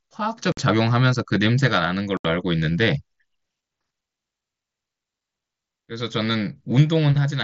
화학적 작용하면서 그 냄새가 나는 걸로 알고 있는데, 그래서 저는 운동은 하진